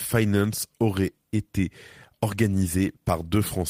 Finance aurait été organisé par deux Français